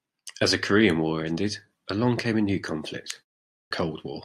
As the Korean War ended, along came a new conflict - Cold War.